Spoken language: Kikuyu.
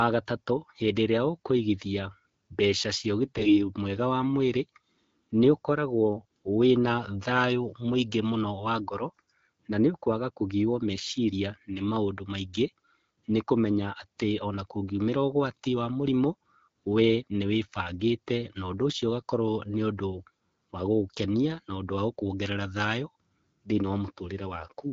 gatatũ, hĩndĩ ĩrĩa ũkũigithia mbeca cia ũgitĩrĩ mwega wa mwĩrĩ nĩ ũkoragwo wĩna thayũ mũingĩ mũno wa ngoro na nĩ ũkwaga kũgio meciria nĩ maũndũ maingĩ nĩkũmenya atĩ o na kũngiumĩra ũgwati wa mũrimũ, wee nĩwĩbangĩte na ũndũ ũcio ũgakorwo nĩ wa gũgũkenia no ũndũ wa gũkuongerera thayũ thĩiniĩ wa mũtũrĩre waku.